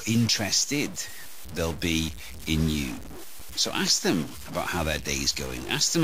interested they'll be in you. So ask them about how their day is going. Ask them